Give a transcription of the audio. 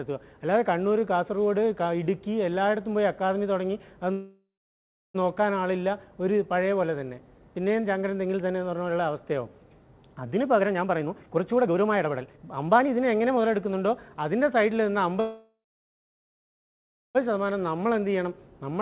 കണ്ടെത്തുക അല്ലാതെ കണ്ണൂർ കാസർഗോഡ് ഇടുക്കി എല്ലായിടത്തും പോയി അക്കാദമി തുടങ്ങി അത് നോക്കാൻ ആളില്ല ഒരു പഴയ പോലെ തന്നെ പിന്നെയും ചങ്കരൻ തന്നെ എന്ന് പറഞ്ഞുള്ള അവസ്ഥയാവും അതിന് പകരം ഞാൻ പറയുന്നു കുറച്ചുകൂടെ ഗൗരവമായ ഇടപെടൽ അംബാനി ഇതിനെ എങ്ങനെ മുതലെടുക്കുന്നുണ്ടോ അതിൻ്റെ സൈഡിൽ നിന്ന് അമ്പത് ശതമാനം നമ്മൾ എന്ത് ചെയ്യണം നമ്മുടെ